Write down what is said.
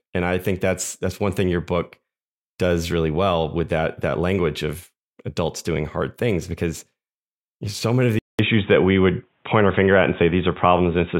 And I think that's that's one thing your book does really well with that that language of adults doing hard things because so many of these issues that we would point our finger at and say these are problems in